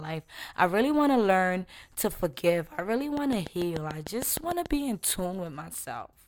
life. I really want to learn to forgive. I really want to heal. I just want to be in tune with myself.